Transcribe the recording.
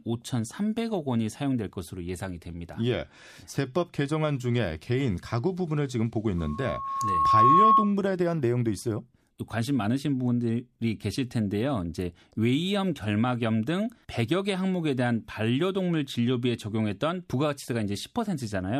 5,300억 원이 사용될 것으로 예상이 됩니다. 예. 세법 개정안 중에 개인 가구 부분을 지금 보고 있는데 네. 반려동물에 대한 내용도 있어요? 관심 많으신 분들이 계실 텐데요. 이제 외이염, 결막염 등 100여 개 항목에 대한 반려동물 진료비에 적용했던 부가가치세가 이제 10%잖아요.